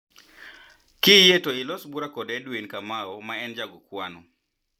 Kiyie to ilos bura kod Edwin Kamau ma en ja go kwano.